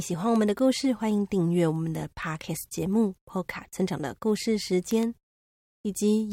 喜欢我们的故事，欢迎订阅我们的 Podcast 节目 Poka 村长的故事时间，以及